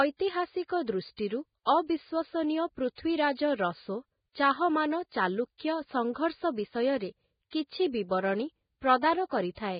ଐତିହାସିକ ଦୃଷ୍ଟିରୁ ଅବିଶ୍ୱସନୀୟ 'ପୃଥ୍ୱୀରାଜ ରସୋ' ଚାହମାନ ଚାଲୁକ୍ୟ ସଙ୍ଘର୍ଷ ବିଷୟରେ କିଛି ବିବରଣୀ ପ୍ରଦାନ କରିଥାଏ ।